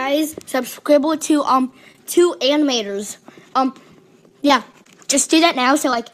guys subscribe to um two animators um yeah just do that now so like